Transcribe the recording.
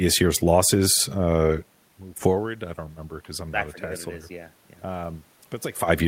year's losses uh, move forward. I don't remember because I'm not I a tax lawyer. Yeah, yeah. Um, but it's like five